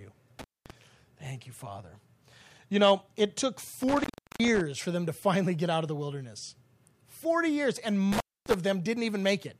you. Thank you, Father. You know, it took 40 for them to finally get out of the wilderness. 40 years, and of them didn't even make it